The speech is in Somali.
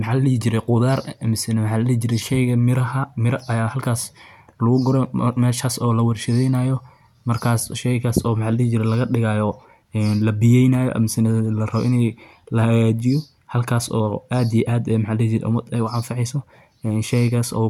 maxa la dhihi jiray khudaar mise neh waxaa la dhihi jiray sheega miraha mira ayaa halkaas lagu meeshaas oo la warshadaynayo markaas shayga soo maxa la dihi jiray dhigaayo labiyeynayo laga dhigayo een labiyeynayo mase beh la rabo inay la hagaajiyo halkaas oo aada iyo aada u mahadceliyey ummad waxaan saxayso oo